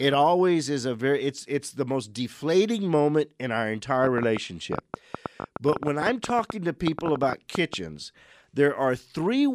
it always is a very it's it's the most deflating moment in our entire relationship. But when I'm talking to people about kitchens, there are three